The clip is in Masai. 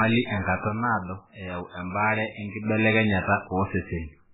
enkata nadoo eyau embare enkibelekenyata oseseni ?